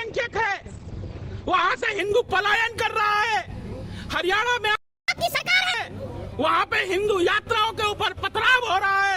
बहुसंख्यक है वहां से हिंदू पलायन कर रहा है हरियाणा में आपकी सरकार है वहां पे हिंदू यात्राओं के ऊपर पथराव हो रहा